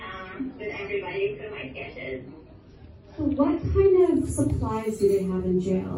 So what kind of supplies do they have in jail?